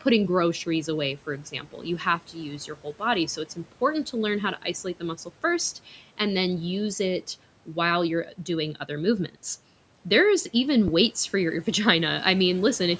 putting groceries away, for example, you have to use your whole body. So it's important to learn how to isolate the muscle first and then use it while you're doing other movements there's even weights for your vagina. I mean, listen, if